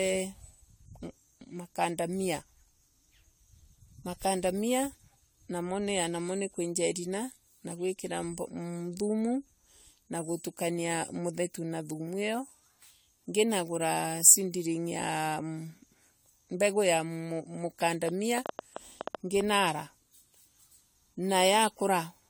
macadamia. Macadamia anamo nikwenja irina guikira thumu na gutukania muthetu na thumu iyo nginagura seedling ya mbegu ya macadamia nginagura seedlings ya mbegu ya mukantamia nginara na yakura.